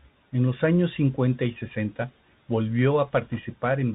En los años cincuenta y sesenta volvió a participar en